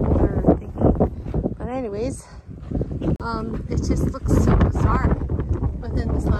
holder thingy. But anyways, um, it just looks so bizarre within this